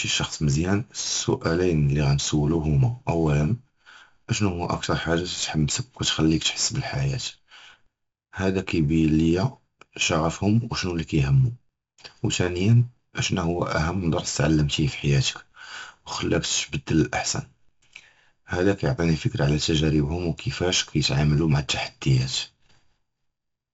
שִי שַחְס מְזִיּאַנ, הַסּוּאַלִין לִי גַּנְסוּלוּהּוּם אוּלָא, אִשְנוּ הוּוּ אַקְּתַר חַאגָּה תְּחַמֵּסְכּ וְתַּחְלִיק תַּחְס בַּחַיַּاة, הַדָּא כִּיַּבִּין לִיָא שַּׁغַףְהוּם וְאִשְנוּ לִי כִּיַּהַםְהוּם, וְתִנִיָּאן אִשְנוּ הוּוּ אַהְמַ דַּרְס תְּעַלַּמְתִּי בְּחַיַּאתְכּ, חְלַאק תִּתְבַּדֵּל לְאַלְאַחְסַן, הַדָּא כִּיַּעְטִינָא פִיקְרָה עַל תַּגַּארִבְהוּם וְכִיפַּאש כִּיַּתְעַמְּלוּ מַעַ הַתַּחְדִּיַאת.